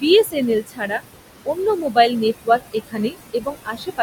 BSNL ছাড়া অন্য mobile network এখানে এবং আশেপাশে